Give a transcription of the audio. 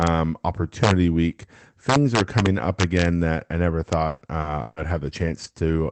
um, opportunity week things are coming up again that I never thought uh, I would have the chance to